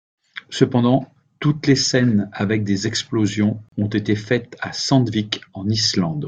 Cependant, toutes les scènes avec des explosions ont été faites à Sandvík en Islande.